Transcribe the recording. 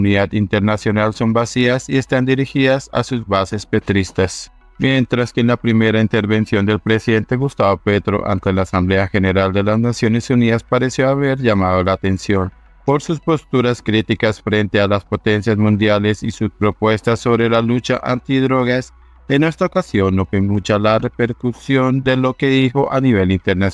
internacional son vacías y están dirigidas a sus bases petristas. Mientras que en la primera intervención del presidente Gustavo Petro ante la Asamblea General de las Naciones Unidas pareció haber llamado la atención por sus posturas críticas frente a las potencias mundiales y sus propuestas sobre la lucha antidrogas en esta ocasión no fue mucha la repercusión de lo que dijo a nivel internacional.